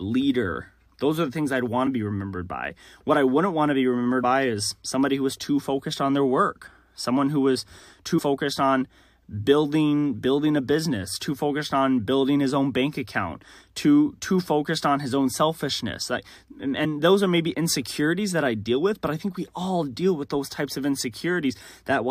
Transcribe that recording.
leader? Those are the things I'd want to be remembered by. What I wouldn't want to be remembered by is somebody who was too focused on their work, someone who was too focused on building building a business, too focused on building his own bank account, too too focused on his own selfishness. Like, and, and those are maybe insecurities that I deal with, but I think we all deal with those types of insecurities that well,